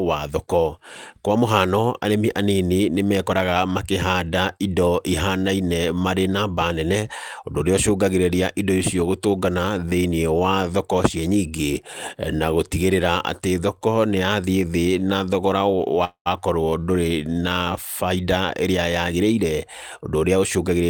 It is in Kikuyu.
wa thoko, kwa mũhano arĩmi anini nĩmekoraga makĩhanda indo ihanaine marĩ namba nene ũndũ ũrĩa ũcũngagĩrĩria indo icio gũtũngana thĩiniĩ wa thoko ciĩ nyingĩ na gũtigĩrĩra atĩ thoko nĩyathiĩ thĩ na thogora wakorwo ndũrĩ na bainda ĩrĩa yagĩrĩire, ũndũ ũrĩa ũcũngagĩrĩria